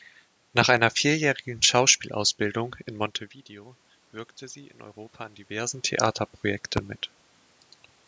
Nach einer vierjährigen Schauspielausbildung in Montevideo wirkte sie in Europa an diversen Theaterprojekten mit.